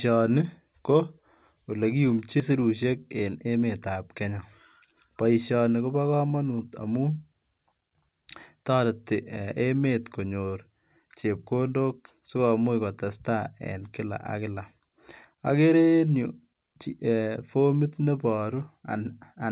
Boisioni koo ole kiumchin aisirusiek en emetab Kenya, boisioni kobo komonut amun toreti emet konyor chepkondok sikomuch kotestaa en kilak ak kilak ,okere en yu fomit neboru